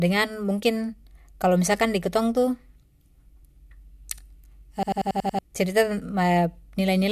dengan mungkin kalo misalkan di kitong tu cerita ten nilai nilai